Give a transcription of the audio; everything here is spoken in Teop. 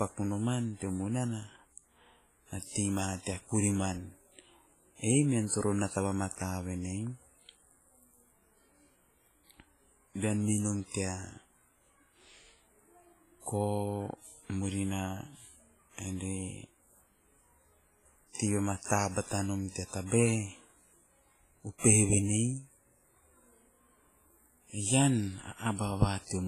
paku rara teo munana na tei mana tea kuriman, ei mean toro nata vamata venei bean meinom tea kao murina ean re tei vamata batanom tea tabae upehe venei ean a tabae va teo